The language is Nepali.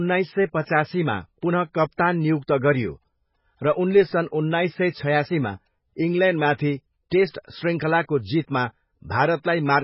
उन्नाइस सय पासीमा पुन कप्तान नियुक्त गरियो र उनले सन् उन्नाइस सय छयासीमा इङ्ल्यान्डमाथि टेस्ट शृङ्खलाको जितमा भारतलाई